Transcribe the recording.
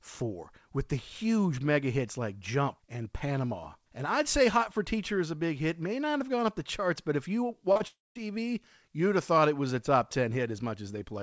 with the huge mega hits like Jump and Panama. And I'd say Hot for Teacher is a big hit. May not have gone up the charts, but if you watched MTV, you'd have thought it was a top 10 hit as much as they played